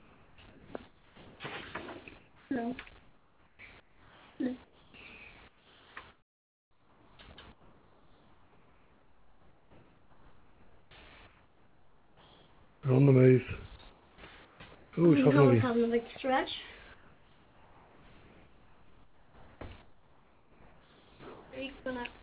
No. No. They're on the move. Oh, he's having, a having a big stretch. Oh, are you gonna...